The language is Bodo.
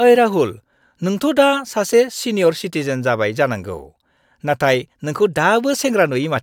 ओइ राहुल, नोंथ' दा सासे सिनियर सिटिजेन जाबाय जानांगौ, नाथाय नोंखौ दाबो सेंग्रा नुयो